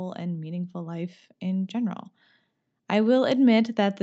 and meaningful life in general. I will admit that